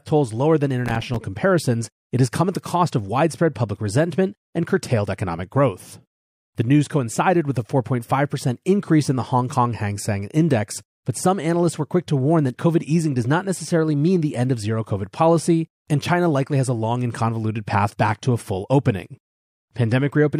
tolls lower than international comparisons, it has come at the cost of widespread public resentment and curtailed economic growth. The news coincided with a 4.5% increase in the Hong Kong Hang Seng Index, but some analysts were quick to warn that COVID easing does not necessarily mean the end of zero COVID policy, and China likely has a long and convoluted path back to a full opening. Pandemic reopenings